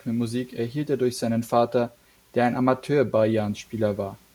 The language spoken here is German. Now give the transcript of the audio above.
mit Musik erhielt er durch seinen Vater, der ein Amateur-Bajan-Spieler war.